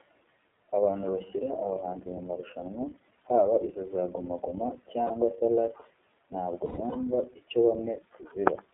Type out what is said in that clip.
abantu bashyira abahanzi mu marushanwa haba izo za Guma Guma cyangwa Salax ntabwo numva icyo bamwe tuzira